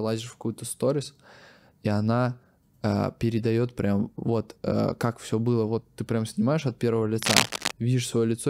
залазишь в какую-то сторис, и она э, передает прям вот э, как все было, вот ты прям снимаешь от первого лица видишь свое лицо